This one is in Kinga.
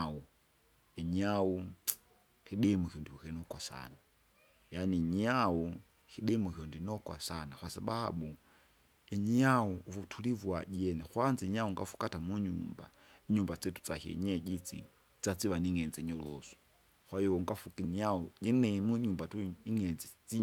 inyau kigimu kyu ndikukinokwa sana. Yaani nyau kidimu kyo ndinokwa sana kwasababu, inyau uvutulivu wajiene, kwanza inyau ngafika hata munyumba, nyumba syitu sakienyeji itsi, tsasiva ning'enze nyurusu. Kwahiyo ungafuga inyau jini munyumba tuli ing'enzi